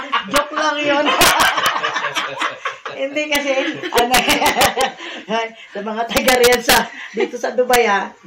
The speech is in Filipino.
Joke lang yun. hindi kasi, ano, eh. sa mga taga sa dito sa Dubai ha,